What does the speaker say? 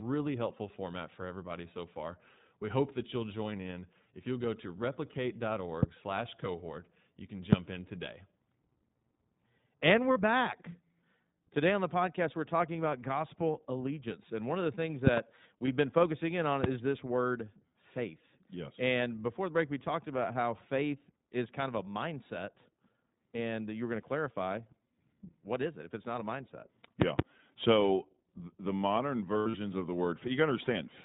really helpful format for everybody so far we hope that you'll join in if you'll go to replicate.org slash cohort you can jump in today and we're back. Today on the podcast, we're talking about gospel allegiance. And one of the things that we've been focusing in on is this word faith. Yes. And before the break, we talked about how faith is kind of a mindset. And you were going to clarify what is it if it's not a mindset? Yeah. So the modern versions of the word, you got to understand,